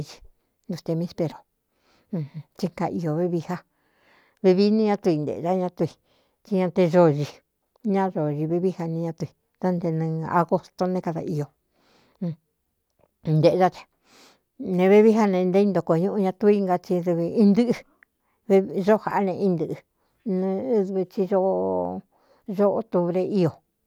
i ntute misperu tsí ka iō vevií a vivi ni ñá tu i ntēꞌe da ñá tu i tsí ña te zoo ñi ñá do di vevií a ni ñátui dá nte nɨɨ̄ āgosto né kada iō ntēꞌdá de ne vevií á ne nté í ntoko ñuꞌu ña tuu nga tsi dɨvī ɨn ntɨꞌɨ vzo jaꞌá ne í ntɨꞌɨ nɨɨdv tsi doo zoꞌo ture ío